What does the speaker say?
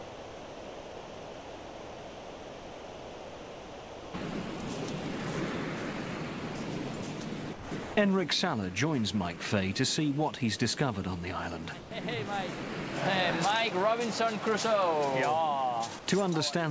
Enric Sala joins Mike Fay to see what he's discovered on the island. Hey, Mike. Hey, Mike Robinson Crusoe. Yeah. To understand